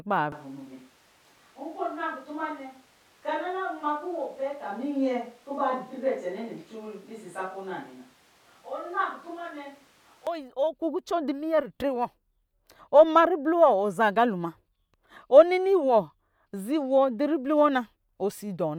kɔ ba vunɔ nɛ nkɔ wɔ na kutu nɛ ka na me ta kɔ wɔ pɛ ka minyɛ kɔ ba didrɛ cɛnɛnɛ ncoo lisis sakɔ ɔ na nɛ na ɔna kutuma nɛ ɔkuku cɔ di minye ritre wɔ ɔma nbli wɔ ɔzaa agalo ma ɔnini wɔ ziwɔ dikibli wɔ na osi dɔ